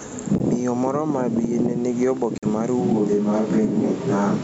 Miyo moro maabye ne nigi oboke mar wuodhe mar piny Vietnam